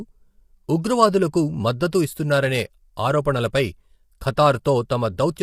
'ఉగ్రవాదులకు' మద్దతు ఇస్తున్నారనే ఆరోపణలపై ఖతార్తో తమ దౌత్య